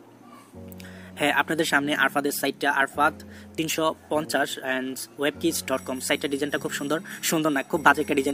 হ্যাঁ আপনাদের সামনে আরফাদের সাইটটা আরফাত তিনশো পঞ্চাশ অ্যান্ড ওয়েবকিজ ডট কম সাইটটা ডিজাইনটা খুব সুন্দর সুন্দর না খুব বাজে একটা ডিজাইন